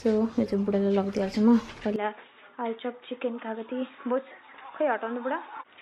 यो चाहिँ बुढालाई लगिदिइहाल्छु म पहिला आलचप चिकन कागती बोझ खोइ हटाउनु बुढा